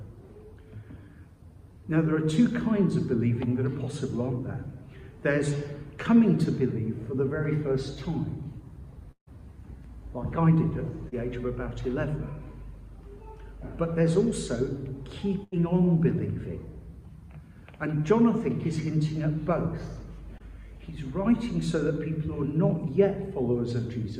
Now, there are two kinds of believing that are possible, aren't there? There's coming to believe for the very first time, like I did at the age of about 11. But there's also keeping on believing. And John, I think, is hinting at both. He's writing so that people who are not yet followers of Jesus